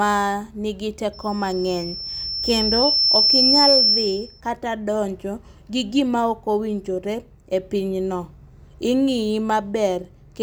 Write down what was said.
ma nigi teko mang'eny kendo okinyal dhi kata donjo gi gima ok owinjore e pinyno ing'iyi maber